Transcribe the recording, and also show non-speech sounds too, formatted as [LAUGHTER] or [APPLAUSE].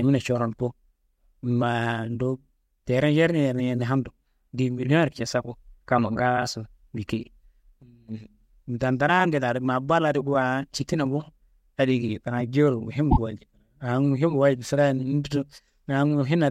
Ñemena curon ku maa ndu tere yerne yerne, hando de milliyoro casaku, kamma ngaaso bikeyi. Nda ndaarande laare ma bal adi ku aa cittina bo, adi geyi kuna jowuro muhimro walji, angu muhimro walji sirea di nonu do, [HESITATION] angu muhinna